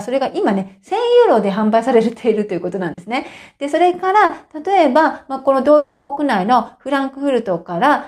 それが今ね、1000ユーロで販売されているということなんですね。で、それから、例えば、まあ、このド国内のフランクフルトから、